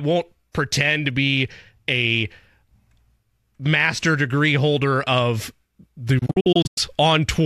won't pretend to be a master degree holder of the rules on tour